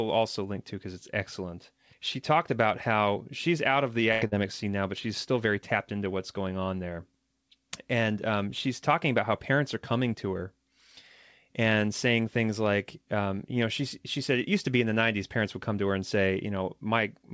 also link to because it's excellent. She talked about how she's out of the academic scene now, but she's still very tapped into what's going on there. And um, she's talking about how parents are coming to her and saying things like, um, you know, she she said it used to be in the '90s, parents would come to her and say, you know, my